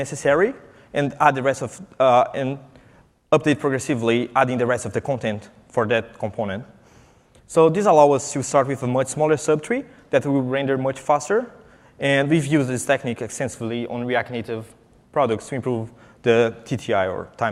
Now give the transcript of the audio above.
necessary and add the rest of, uh, and update progressively, adding the rest of the content for that component. So this allows us to start with a much smaller subtree that will render much faster. And we've used this technique extensively on React Native products to improve the TTI or time